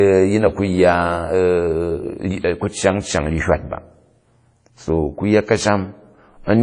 a̱yin a̱ ku yya a̱ ku gjang, cajang ryi hywat ba. So ku yet kasham